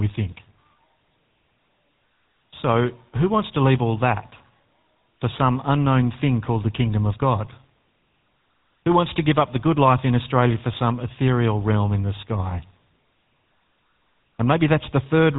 we think. So, who wants to leave all that for some unknown thing called the kingdom of God? Who wants to give up the good life in Australia for some ethereal realm in the sky? And maybe that's the third